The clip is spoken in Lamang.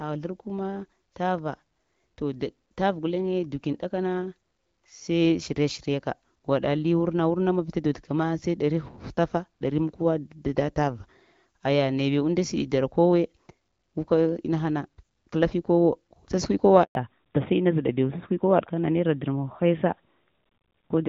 ghazlərku ma tava, to də təv guleŋe dokin ɗakana, sai shirya-shirya ka gwaɗa li wurna, wurna ma vita dod ka ma sai ɗari hutafa, ɗari amkuwa da da tava, aya naye unnda siɗ dara kowee guka inahana kəlafi kowo, səskwi kowaɗa basai inna zəɗa bew sasəkwi kowaɗ kənana naira darmək hesa ko